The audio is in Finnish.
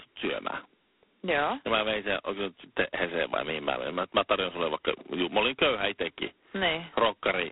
sut syömään. Joo. Ja mä vein sen, onko se nyt Heseen vai mihin mä menin. Mä, mä sulle vaikka, mä olin köyhä itsekin. Niin. Rokkari,